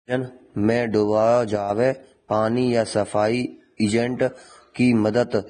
मा दबाया जावे। पानी या सफाई एजेंट की मदद